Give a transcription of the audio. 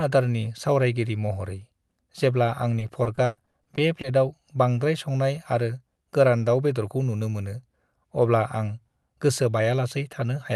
आदारनि सावरायगिरि महरै, जेब्ला आंनि फर्कआ बे प्लेटआव बांद्राय संनाय आरो गोरान दाउ-बेदरखौ थुनो मोनो, अब्ला आं गोसो बायालासै थानो